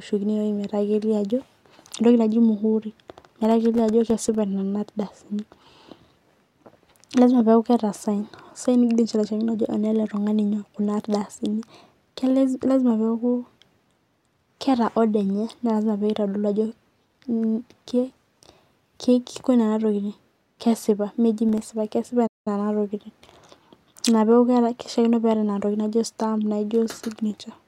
ewoi metaa kelio ajo, entoki naji muhuri. Metaa kelio ajo kesipa nena ardasini. Lasima peku keeta sign. Sign signature naitodolu ajo enele tung'ani nyoo, kuna ardasini. Lasima peku keeta order enye naata pitodolu ajo kiko nena tokiting, kesipa. Meji mesipa, kesipa nena tokiting. Ina peku kishaakino peeta nena tokiting naijo stamp naijo signature.